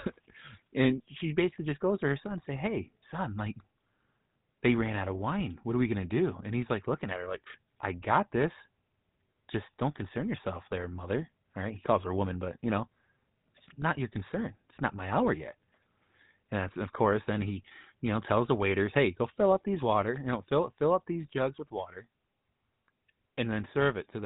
and she basically just goes to her son and say, hey, son, like, they ran out of wine. What are we going to do? And he's like looking at her like, I got this. Just don't concern yourself there, mother. All right. He calls her a woman, but you know, it's not your concern. It's not my hour yet. And that's of course. Then he, you know, tells the waiters, "Hey, go fill up these water. You know, fill fill up these jugs with water, and then serve it to the